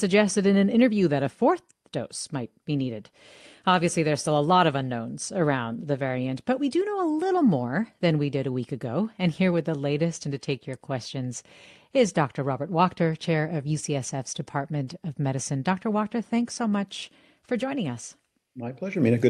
suggested in an interview that a fourth dose might be needed. Obviously, there's still a lot of unknowns around the variant, but we do know a little more than we did a week ago. And here with the latest and to take your questions is Dr. Robert Wachter, chair of UCSF's Department of Medicine. Dr. Wachter, thanks so much for joining us. My pleasure, Mina. Good